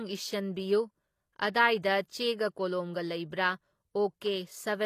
ꯏꯁꯟꯕꯤꯌꯨ, ꯑꯗꯥꯏꯗ ꯆꯦꯒ ꯀꯣꯂꯣꯝꯒ ꯂꯩꯕ꯭ꯔꯥ? Okay seven